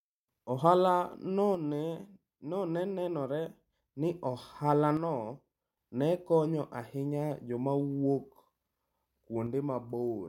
Ohala no ne nenore ni ohalano ne konyo ahinya joma wuok kuonde mabor.